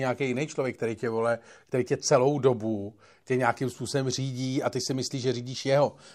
nějaký jiný člověk, který tě vole, který tě celou dobu tě nějakým způsobem řídí a ty si myslíš, že řídíš jeho,